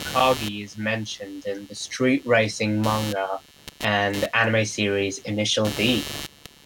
Akagi is mentioned in the street racing manga and anime series "Initial D".